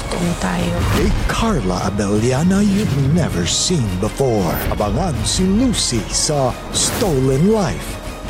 totoo tayo. A Carla Abeliana you've never seen before. Abangan si Lucy sa Stolen Life